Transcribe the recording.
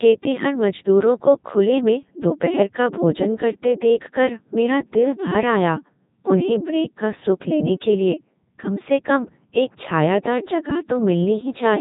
खेतिहर मजदूरों को खुले में दोपहर का भोजन करते देख कर मेरा दिल भर आया। उन्हें ब्रेक का सुख लेने के लिए कम से कम एक छायादार जगह तो मिलनी ही